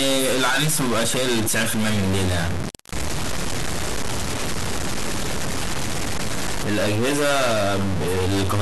العريس بيبقى شايل 90% من الليله يعني الأجهزة الكهربائية